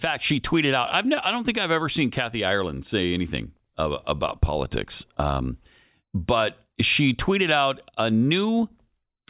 fact, she tweeted out, I've no, I don't think I've ever seen Kathy Ireland say anything of, about politics. Um, but she tweeted out a new